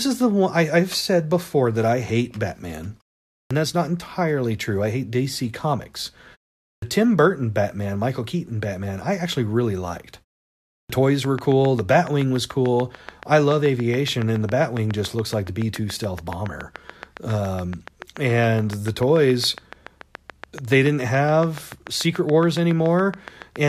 is the one I, I've said before that I hate Batman. And that's not entirely true. I hate DC comics. Tim Burton Batman, Michael Keaton Batman, I actually really liked. toys were cool, the Batwing was cool. I love aviation, and the Batwing just looks like the B 2 stealth bomber. Um, and the toys, they didn't have Secret Wars anymore, and